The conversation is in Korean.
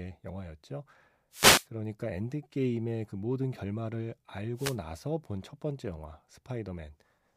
영화였죠. 그러니까 엔드게임의 그 모든 결말을 알고 나서 본 첫 번째 영화 스파이더맨